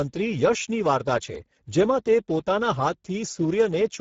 મંત્રી યશની વાર્તા છે જેમાં તે પોતાના હાથથી સૂર્યને